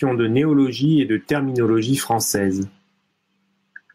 de néologie et de terminologie françaises.